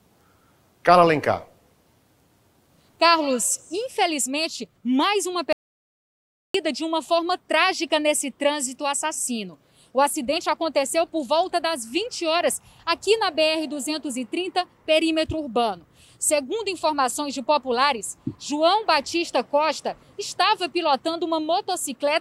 Carla Alencar. Carlos, infelizmente, mais uma vida de uma forma trágica nesse trânsito assassino. O acidente aconteceu por volta das 20 horas aqui na BR-230, perímetro urbano. Segundo informações de populares, João Batista Costa estava pilotando uma motocicleta